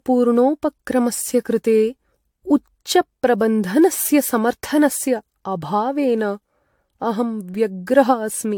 महत्त्वपूर्णोपक्रमस्य कृते उच्चप्रबन्धनस्य समर्थनस्य अभावेन अहं व्यग्रः अस्मि।